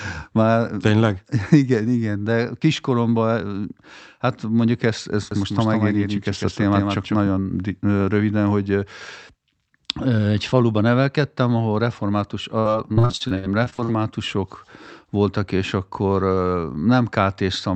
Már, Tényleg? Igen, igen, de kiskoromban, hát mondjuk ezt, ezt most, ha megérintjük ezt a témát, csak nagyon röviden, hogy egy faluban nevelkedtem, ahol református, a nagyszüleim reformátusok, voltak, és akkor nem kt le, szamle,